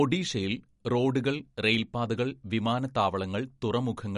ഒഡീഷയിൽ റോഡുകൾ, റെയിൽപ്പാതകള്‍, വിമാനത്താവളങ്ങൾ, തുറമുഖങ്ങൾ